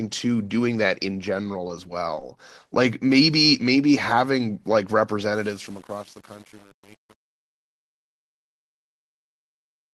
to doing that in general as well. Like maybe maybe having like representatives from across the country will make them more representative and the and the government will be able to be a little